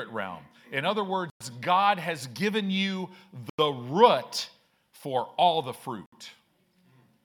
realm. In other words, God has given you the root for all the fruit.